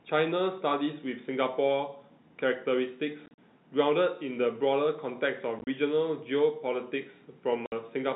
China studies with Singapore characteristics grounded in the broader context of regional geopolitics from a Singapore